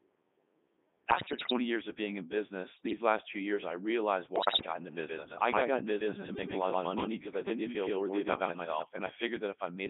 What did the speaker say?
after 20 years of being in business, these last two years, I realized why I got into business. I got into business to make a lot of money because I didn't feel worthy about myself. And I figured that if I made